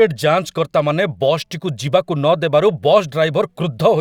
ଯାଞ୍ଚକର୍ତ୍ତାମାନେ ବସ୍‌ଟିକୁ ଯିବାକୁ ନଦେବାରୁ ବସ୍ ଡ୍ରାଇଭର୍‌‌ କ୍ରୁଦ୍ଧ